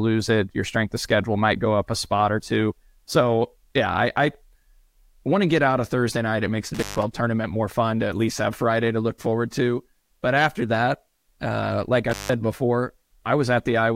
lose it, your strength of schedule might go up a spot or two. So, yeah, I, I want to get out of Thursday night. It makes the 12 tournament more fun to at least have Friday to look forward to. But after that, uh, like I've said before, I was at the Iowa